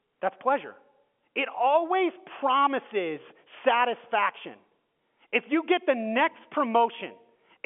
That's pleasure. It always promises satisfaction. If you get the next promotion,